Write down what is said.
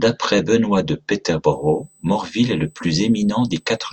D'après Benoît de Peterborough, Morville est le plus éminent des quatre